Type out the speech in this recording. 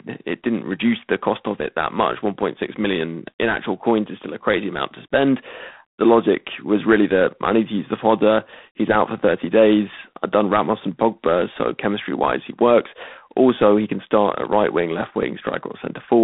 mean, it didn't reduce the cost of it that much. 1.6 million in actual coins is still a crazy amount to spend. The logic was really that I need to use the fodder. He's out for 30 days. I've done Ramos and Pogba, so chemistry wise, he works. Also, he can start at right wing, left wing, striker, or centre forward,